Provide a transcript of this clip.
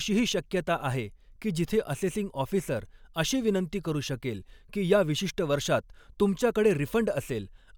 अशीही शक्यता आहे की जिथे असेसिंग ऑफिसर अशी विनंती करू शकेल की या विशिष्ट वर्षात तुमच्याकडे रिफंड असेल